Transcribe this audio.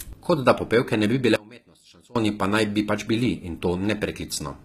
Kot da popevke ne bi bile šansoni pa naj bi pač bili, in to nepreklicno.